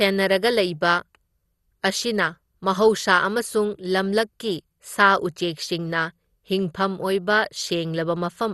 ꯁꯦꯟꯅꯔꯒ ꯂꯩꯕ ꯑꯁꯤꯅ ꯃꯍꯧꯁꯥ ꯑꯃꯁꯨꯡ ꯂꯝꯂꯛꯀꯤ ꯁꯥ ꯎꯆꯦꯛꯁꯤꯡꯅ ꯍꯤꯡꯐꯝ ꯑꯣꯏꯕ ꯁꯦꯡꯂꯕ ꯃꯐꯝ